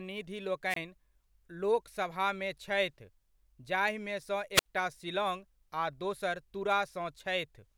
प्रतिनिधिलोकनि लोकसभामे छथि, जाहिमेसँ एकटा शिलॉङ्ग आ दोसर तुरा सँ छथि।